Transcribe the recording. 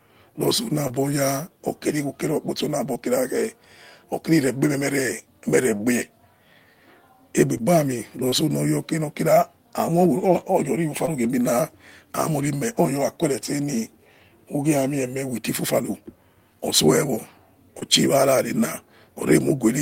notso naboya okere ikhu kero okpotso nabor kirakhe okiri regbemeh meh re gbie egbe bi ami roso noya keh nokira omo oya rufufa ro gie emina amor meh oya oraquere steni ugi amie meh with ufufa aro ortsuewor otchiwa rare na ore emuguere